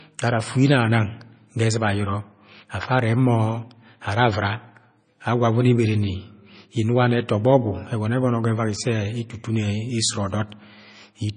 ara afu inanganang ga ẹzɨ̃b a ayero afa aueb ara avra. Agwagume ibere ni, inugani ẹtọ gbọ ga ogwu egọnọ